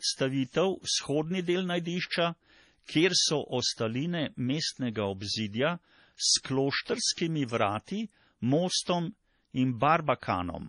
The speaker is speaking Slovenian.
predstavitev vzhodni del najdišča, kjer so ostaline mestnega obzidja s kloštrskimi vrati, mostom in barbakanom.